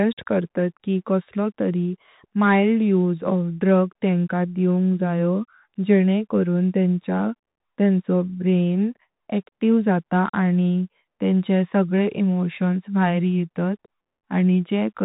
करतात कि कसलो तरी माइल्ड यूस ऑफ ड्रग। तेंका दिवांग जयो जेने करून तेंचो ब्रेन अॅक्टिव जात आनी तेंचे सगळे एमोशन्स भायर येतात। आनी जेने